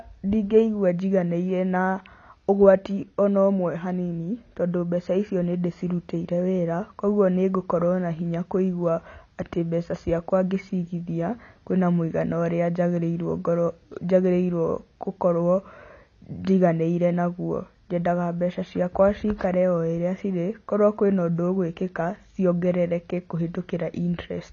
ndingĩigua njiganĩire na ũgwati ona ũmwe hanini, tondũ mbeca icio nĩndĩcirutĩire wĩra, kuoguo nĩngũkorwo na hinya kũigua atĩ mebca ciakwa ngĩcigithia, kwĩna mũigana ũrĩa njagĩrĩirwo ngorwo njagĩrĩirwo gũkorwo njiganĩire naguo. Nyendaga mbeca ciakwa cikare o ĩrĩa cirĩ, korwo kwĩna ũndũ ũgwĩkĩka, ciongerereke kũhĩtũkĩra interest